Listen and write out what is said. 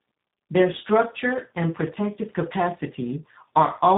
Their structure and protective capacity are